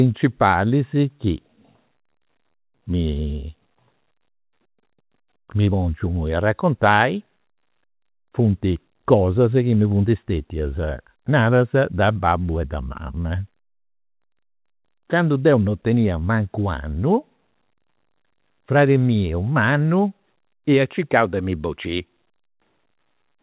principalis chi mi chi mi pongiu imui a raccontai funt cosas chi mi funt stetias naras da babbu e da mama. Candu deu non tenia mancu u' annu, fradi miu mannu iat circau de mi bociri.